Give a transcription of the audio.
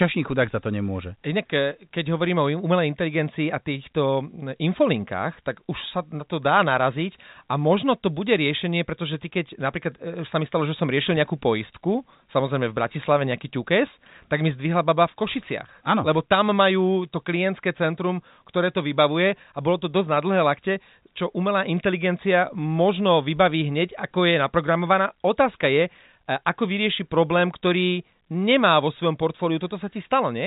čašník chudák za to nemôže. Inak, e, keď hovoríme o umelej inteligencii a týchto infolinkách, tak už sa na to dá naraziť a možno to bude riešenie, pretože ty keď napríklad e, už sa mi stalo, že som riešil nejakú poistku, samozrejme v Bratislave nejaký ťukes, tak mi zdvihla baba v Košiciach. Áno. Lebo tam majú to klientské centrum, ktoré to vybavuje a bolo to dosť na dlhé lakte, čo umelá inteligencia možno vybaví hneď, ako je naprogramovaná. Otázka je, e, ako vyrieši problém, ktorý nemá vo svojom portfóliu. Toto sa ti stalo, nie,